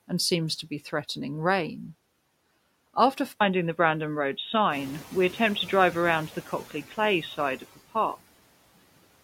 and seems to be threatening rain. After finding the Brandon Road sign, we attempt to drive around the Cockley Cley side of the path.